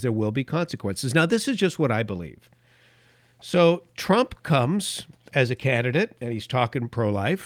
there will be consequences. Now, this is just what I believe. So Trump comes as a candidate, and he's talking pro-life